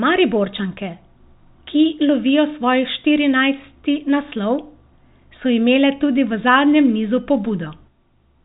Mariborčanke, ki lovijo svoj štirinajsti naslov, so imele tudi v zadnjem nizu pobudo.